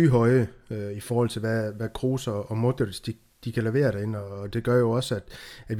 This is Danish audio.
skyhøje øh, i forhold til, hvad, hvad Kroos og, og Modric de, de kan levere derinde, og det gør jo også, at, at